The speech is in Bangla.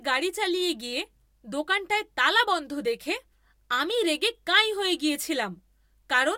গাড়ি চালিয়ে গিয়ে দোকানটায় তালা বন্ধ দেখে আমি রেগে কাঁই হয়ে গেছিলাম কারণ